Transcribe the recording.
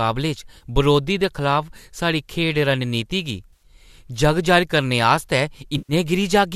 मकाबले च बरोधी दे खलाफ साढ़ी खेढ रणनीति गी जग-जाह्‌र करने आस्तै इन्ने गिरी जाह्‌गेओ।